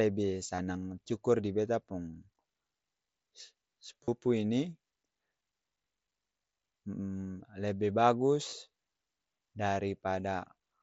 lebe sanang cukur di beta pung se' sepupu ini, lebe bagus, daripada